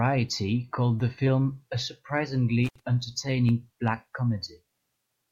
"Variety" called the film "a surprisingly entertaining black comedy.